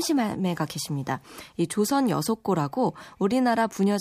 삼신할매가 계십니다. 이 조선 여섯고라고 우리나라 부녀자와